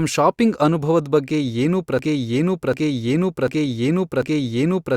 Shopping ಅನುಭವದ್ ಬಗ್ಗೆ ಏನೂ ಆಗುತ್ತೆ.